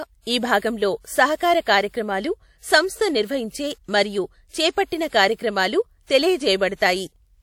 ఈ భాగంలో సహకార కార్యక్రమాలు సంస్థ నిర్వహించే మరియు చేపట్టిన కార్యక్రమాలు తెలియజేయబడతాయి.